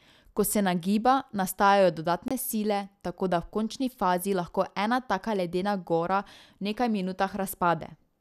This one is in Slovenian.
Ko se nagiba, nastajajo dodatne sile, tako da v končni fazi lahko ena taka ledena gora v nekaj minutah razpade.